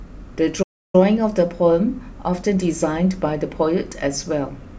the drawing of the poem often designed by the poet as well